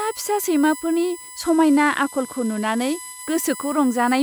फिसा सैमाफोरनि समायना आखलखौ नुनानै गोसोखौ रंजानाय